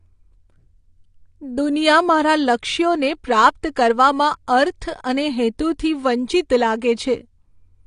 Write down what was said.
દુનિયા મારા લક્ષ્યોને પ્રાપ્ત કરવામાં અર્થ અને હેતુથી વંચિત લાગે છે.